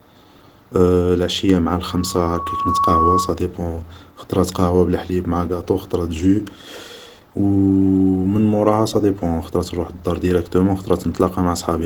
، لعشي مع الخمس نتقهوا صاديبون خطرات قهوا بلحليب مع قاطو خطرات جو ، و من موراها صاديبون خطرات نروح للدار ديراكتومون ، خطرات نتلاقا معا صحابي